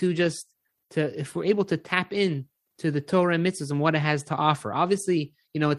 just to if we're able to tap in to the Torah and mitzvahs and what it has to offer. Obviously, you know, it's